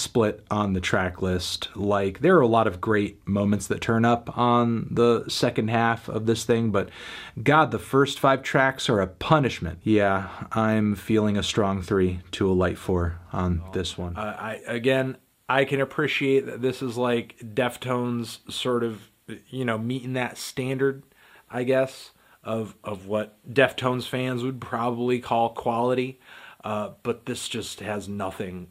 split on the track list. Like, there are a lot of great moments that turn up on the second half of this thing, but God, the first five tracks are a punishment. Yeah, I'm feeling a strong three to a light four on this one. Uh, I, again, I can appreciate that this is like Deftones sort of, you know, meeting that standard, I guess of of what Deftones fans would probably call quality, uh, but this just has nothing